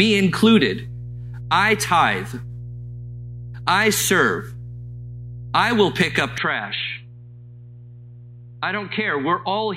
me included. I tithe. I serve. I will pick up trash. I don't care. We're all